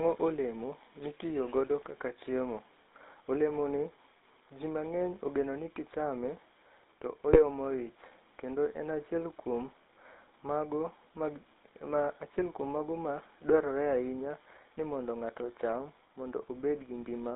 olemo mitiyo godo kaka chiemo. Olemoni ji mang'eny ogeno ni kichame to oyomo ich kendo en achiel kuom mago ma achiel kuom mago ma dwarore ahinya ni mondo ng'ato ocham mondo obed gi ngima